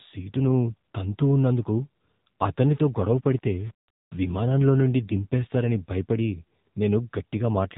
సీటును తంతూ ఉన్నందుకు అతనితో గొడవ పడితే విమానంలో నుండి దింపేస్తారని భయపడి నేను గట్టిగా